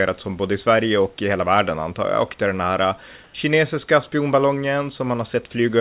om både i Sverige och i hela världen antar jag. Och det är den här äh, kinesiska spionballongen som man har sett flyga